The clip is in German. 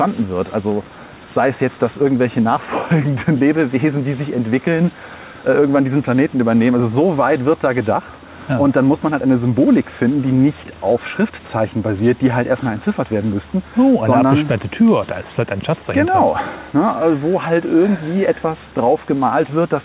verstanden wird. Also sei es jetzt, dass irgendwelche nachfolgenden Lebewesen, die sich entwickeln, äh, irgendwann diesen Planeten übernehmen. Also so weit wird da gedacht. Ja. Und dann muss man halt eine Symbolik finden, die nicht auf Schriftzeichen basiert, die halt erstmal entziffert werden müssten. Oh, eine sondern, abgesperrte Tür, da ist vielleicht ein Schatz dahinter. Genau, ne, wo halt irgendwie etwas drauf gemalt wird, das